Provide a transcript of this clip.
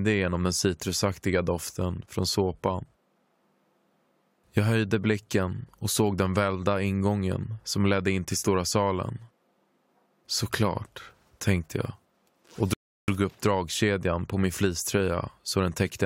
igenom den citrusaktiga doften från såpan. Jag höjde blicken och såg den välda ingången som ledde in till stora salen. Såklart, tänkte jag och drog upp dragkedjan på min fleecetröja så den täckte